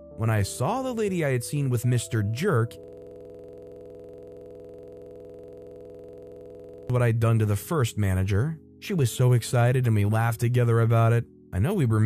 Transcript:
when I saw the lady I had seen with Mr. Jerk what I'd done to the first manager. She was so excited and we laughed together about it. I know we were